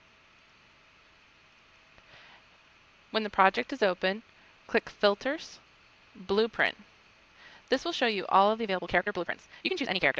When the project is open, click Filters, Blueprint. This will show you all of the available character blueprints. You can choose any character,